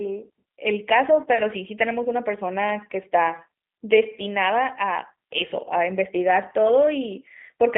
el, el caso, pero sí, sí tenemos una persona que está destinada a eso, a investigar todo y porque